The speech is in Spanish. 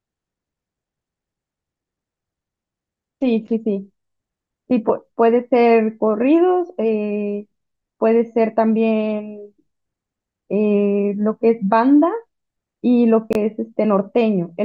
Sí, sí, sí. Sí, pu- puede ser corridos, eh, puede ser también eh, lo que es banda y lo que es este norteño.